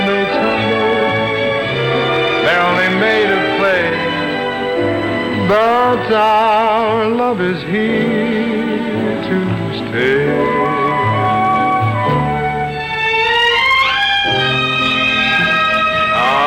may tumble. They're only made of clay, but our love is here to stay.